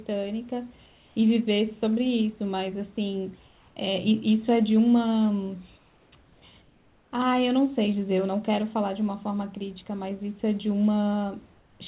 britânica e vivesse sobre isso, mas assim, é, i- isso é de uma ah, eu não sei dizer, eu não quero falar de uma forma crítica, mas isso é de uma